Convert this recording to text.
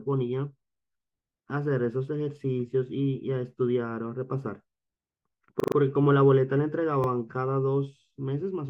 ponía a hacer esos ejercicios y, y a estudiar o a repasar. Porque como la boleta la entregaban cada dos meses, más